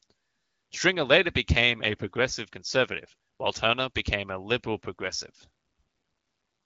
Stringer later became a Progressive Conservative, while Turner became a Liberal-Progressive.